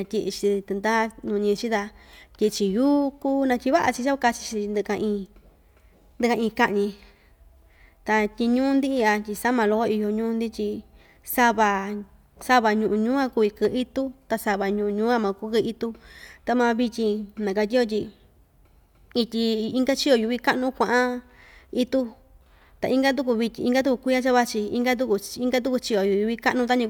natyi'i‑chi tɨnda nuñi‑chi ta tyi'i‑chi yúku natyiva'a‑chi cha‑kuakachi‑chi ndɨka iin ndɨka iin ka'ñi ta tyi ñuu‑ndi i'ya tyi sama loko iyo ñuu‑ndi tyi sava sava ñu'un ñuu ya kuvi kɨ'ɨ itu ta sava ñu'un ñuu‑ya maku kɨ'ɨ itu ta ma vityin nakatyi‑yo tyi ityi inka chiyo yuvi ka'nu kua'an itu ta inka tuku vityin inka tuku kuiya cha vachi inka tuku‑chi inka tuku chiyo yu'u yuvi ka'nu tañi